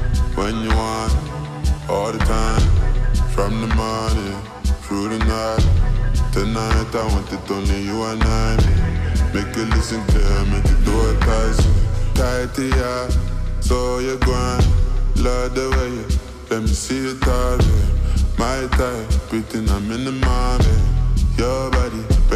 When you want, all the time. From the morning through the night. Tonight I want it only you and I. Me. Make it listen clear, make the do it fast. Tight to ya, so you're going. Love the way you let me see you tired. My type, pretend I'm in the moment. Your body